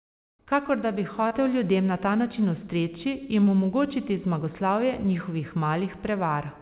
Kakor da bi hotel ljudem na ta način ustreči, jim omogočiti zmagoslavje njihovih malih prevar.